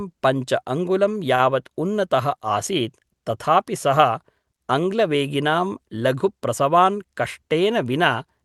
पञ्च अङ्गुलं यावत् उन्नतः आसीत्, तथापि सः अङ्ग्लवेगिनां लघुप्रसवान् कष्टेन विना